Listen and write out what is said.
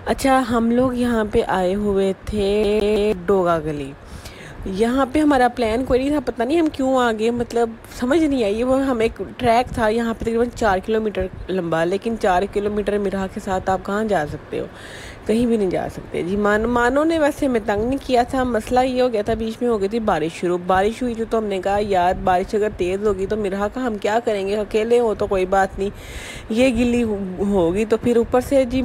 अच्छा हम लोग यहाँ पे आए हुए थे डोगा गली यहाँ पे हमारा प्लान क्वेरी था पता नहीं हम क्यों आ गए मतलब समझ नहीं आई वो हम एक ट्रैक था यहाँ पे तकरीबन चार किलोमीटर लंबा लेकिन चार किलोमीटर मिराह के साथ आप कहाँ जा सकते हो कहीं भी नहीं जा सकते जी मान मानो ने वैसे हमें तंग नहीं किया था मसला ये हो गया था बीच में हो गई थी बारिश शुरू बारिश हुई जो तो हमने कहा यार बारिश अगर तेज़ होगी तो मिराह का हम क्या करेंगे अकेले हो तो कोई बात नहीं ये गिली होगी तो फिर ऊपर से जी